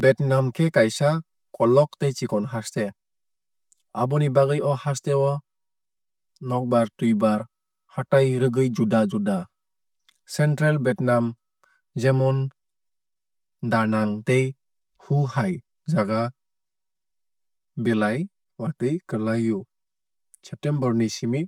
Vietnam khe kaisa kolog tei chikon haste. Aboni bagwui o haste o nokbar twuibar hatai rwgui juda juda. Central vietnam jemon da nang tei hue hai jaga belai watui kwlai o september ni simi